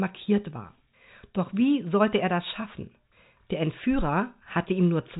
markiert war. Doch wie sollte er das schaffen? Der Entführer hatte ihm nur